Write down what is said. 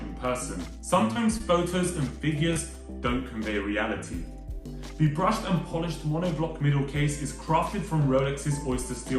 in person. Sometimes photos and figures don't convey reality. The brushed and polished monoblock middle case is crafted from Rolex's Oystersteel,